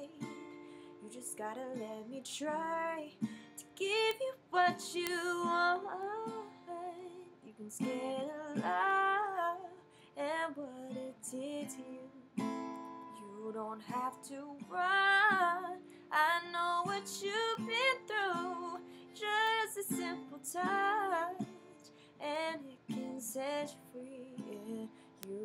You just gotta let me try to give you what you want. You can scale the love and what it did to you. You don't have to run. I know what you've been through. Just a simple touch, and it can set you free. You